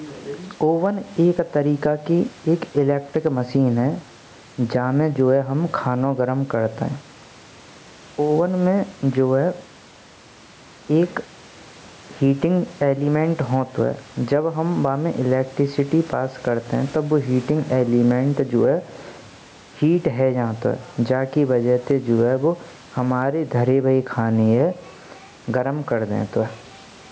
ओवन एक तरीका की एक इलेक्ट्रिक मशीन है जिसमें जो है हम खानों गरम करतें। ओवन में जो है एक हीटिंग एलिमेंट होते हुए, जब हम उसमें बिजली पास करते हैं तो वो हीटिंग एलिमेंट जो है हीट है जांतें। जाकी वजह ते जो है वो हमारे द्वारा बाहर के खाने गरम कर देतें।